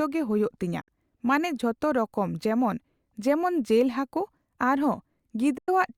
ᱜᱮ ᱦᱳᱭᱳᱜ ᱛᱤᱧᱟᱹ, ᱢᱟᱱᱮ ᱡᱷᱚᱛᱚ ᱨᱚᱠᱚᱢ ᱡᱮᱢᱚᱱ, ᱡᱮᱢᱚᱱ ᱡᱮᱞ ᱦᱟᱠᱳ ᱟᱨᱦᱚᱸ ᱜᱤᱫᱽᱨᱟᱹᱣᱟᱜ